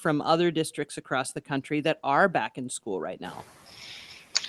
from other districts across the country that are back in school right now?